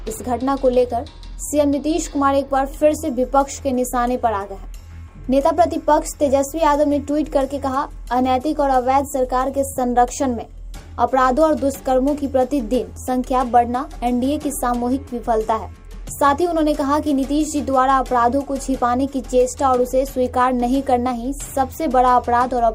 इस घटना को लेकर सीएम नीतीश कुमार एक बार फिर से विपक्ष के निशाने पर आ गए हैं नेता प्रतिपक्ष तेजस्वी यादव ने ट्वीट करके कहा अनैतिक और अवैध सरकार के संरक्षण में अपराधों और दुष्कर्मों की प्रतिदिन संख्या बढ़ना एनडीए की सामूहिक विफलता है साथ ही उन्होंने कहा कि नीतीश जी द्वारा अपराधों को छिपाने की चेष्टा और उसे स्वीकार नहीं करना ही सबसे बड़ा अपराध और